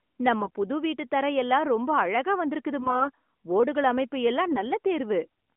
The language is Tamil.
நம்ம புது வீட்டுத் தரை எல்லாம் ரொம்ப அழகா வந்துருக்குதும்மா. ஓடுகள் அமைப்பு எல்லாம் நல்ல தேர்வு.